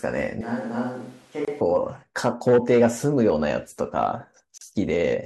かね。なん、なん、結構か、工程が済むようなやつとか好きで、